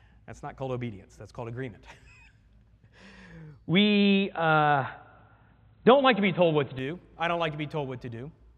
That's not called obedience, that's called agreement. we uh, don't like to be told what to do. I don't like to be told what to do.